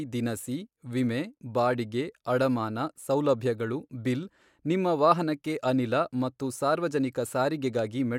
ದಿನಸಿ, ವಿಮೆ, ಬಾಡಿಗೆ , ಅಡಮಾನ, ಸೌಲಭ್ಯಗಳು , ಬಿಲ್, ನಿಮ್ಮ ವಾಹನಕ್ಕೆ ಅನಿಲ ಮತ್ತು ಸಾರ್ವಜನಿಕ ಸಾರಿಗೆಗಾಗಿ